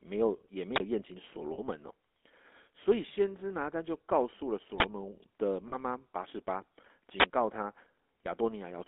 没有也没有宴请所罗门哦。所以先知拿丹就告诉了所罗门的妈妈八十巴，警告他亚多尼亚要